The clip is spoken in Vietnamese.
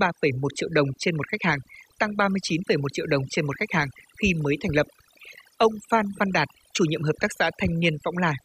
43,1 triệu đồng trên một khách hàng, tăng 39,1 triệu đồng trên một khách hàng khi mới thành lập. Ông Phan Văn Đạt, chủ nhiệm hợp tác xã Thanh niên Võng La